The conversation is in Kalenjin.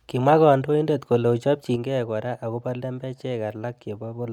Kimwa kandoindet kole ochopjikei kora akobo lembechek alak chebo